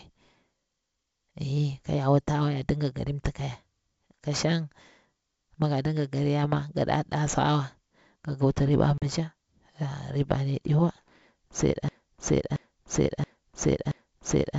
eh ka ya wutawa ya dinga garimtikaya ka shan miga dinga gariyama ga ɗaɗa swa wa kagi wutiriba mija ah ribane diwa sai